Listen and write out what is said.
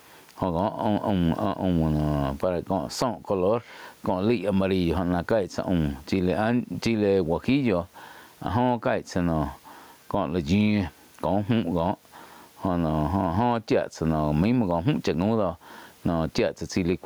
jó ko aum-aum para que có zóh color có laig amarillo góh náh caig tsá aum chile ancho, chile guajillo áh gó caig tsáh jóh cóh la yiuh có muh cóh joh noh joh óh chiá tsáh mismo cóh mju cha jaum doh noh chía tsá chai